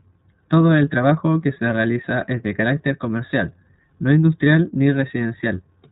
Todo el trabajo que se realiza es de carácter comercial, no industrial ni residencial.